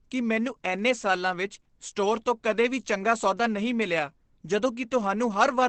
ਕਿ ਮੈਨੂੰ ਇੰਨੇ ਸਾਲਾਂ ਵਿੱਚ ਸਟੋਰ ਤੋਂ ਕਦੇ ਵੀ ਚੰਗਾ ਸੌਦਾ ਨਹੀਂ ਮਿਲਿਆ ਜਦੋਂ ਕਿ ਤੁਹਾਨੂੰ ਹਰ ਵਾਰ